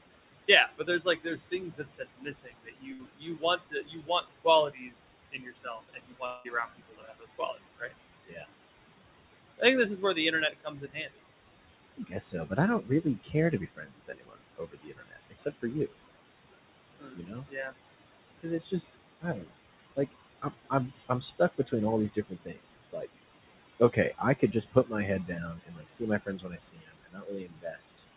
Yeah, but there's like there's things that that's missing that you you want to you want qualities in yourself and you want around people that have those qualities, right? Yeah. I think this is where the internet comes in handy. I guess so, but I don't really care to be friends with anyone over the internet except for you. Hmm, you know? Yeah. Cuz it's just I don't know. Like I'm I'm I'm stuck between all these different things. It's like, okay, I could just put my head down and like see my friends when I see them and not really invest in